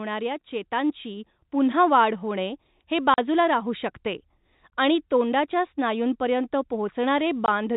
ठेवणाऱ्या चेतांची पुन्हा वाढ होणे हे बाजूला राहू शकते आणि तोंडाच्या स्नायूंपर्यंत पोहोचणारे